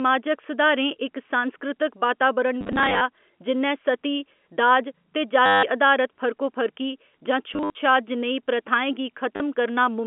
समाजक सुधारें इक सांस्कृतक बातावरण बनाया जि'न्नै सती, दाज ते जाति अधारत फर्कोफर्की जां छूतछात जनेही प्रथाएं गी खत्म करना